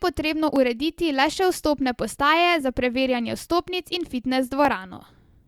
potrebno urediti le še vstopne postaje za preverjanje vstopnic in fitnes dvorano.